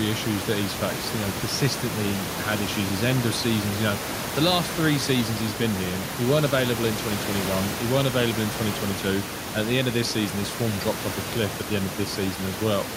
issues that he's faced. You know, persistently had issues. His end of seasons. You know, the last three seasons he's been here, he weren't available in 2021. He weren't available in 2022. At the end of this season, his form dropped off a cliff. At the end of this season as well,